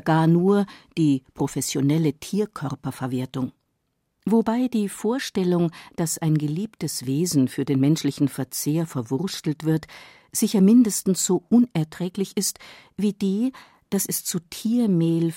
gar nur die professionelle Tierkörperverwertung. Wobei die Vorstellung, dass ein geliebtes Wesen für den menschlichen Verzehr verwurstelt wird, sicher mindestens so unerträglich ist wie die, dass es zu Tiermehl